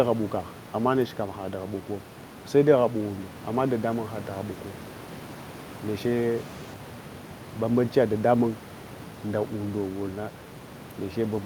ghabuk kagh ammnech kam had ghabukuwo sede ghabu undo amma ɗaɗamung hadtu ghabukuwo neche banbanchlya ɗaɗamung nda undo golna neche ban